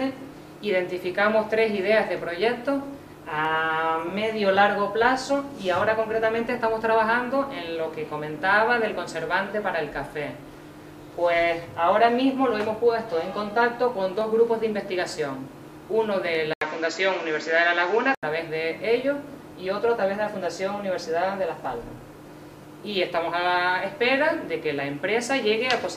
identificamos tres ideas de proyecto a medio largo plazo y ahora concretamente estamos trabajando en lo que comentaba del conservante para el café. Pues ahora mismo lo hemos puesto en contacto con dos grupos de investigación, uno de la Fundación Universidad de La Laguna a través de ellos y otro a través de la Fundación Universidad de Las Palmas. Y estamos a espera de que la empresa llegue a